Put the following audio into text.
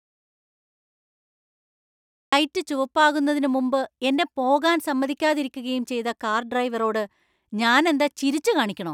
Light ചുവപ്പാകുന്നതിന് മുമ്പ് എന്നെ പോകാൻ സമ്മതിക്കാതിരിക്കുകയും ചെയ്ത കാർ ഡ്രൈവറോട് ഞാനെന്താ ചിരിച്ചുകാണിക്കണോ?